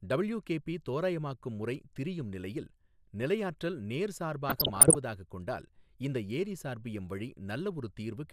WKB தோராயமாக்கம் முறை திரியும் நிலையில் நிலையாற்றல் நேர்சார்பாக மாறுவதாகக் கொண்டால் இந்த ஏரி சார்பியம் வழி நல்லவொரு தீர்வு